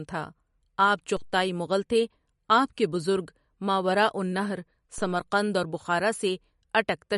تھا آپ چغتائی مغل تھے آپ کے بزرگ ماوراء النہر سمرقند اور بخارا سےاٹک